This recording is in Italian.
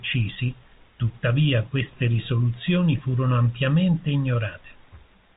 uccisi, tuttavia, queste risoluzioni furono ampiamente ignorate.